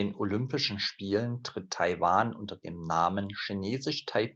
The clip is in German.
den Olympischen Spielen tritt Taiwan unter dem Namen „Chinesisch